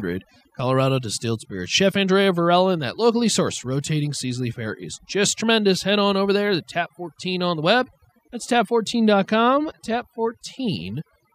Colorado distilled spirits. Chef Andrea Varela and that locally sourced rotating seasonally fair is just tremendous. Head on over there to Tap 14 on the web. That's tap14.com, tap14.com.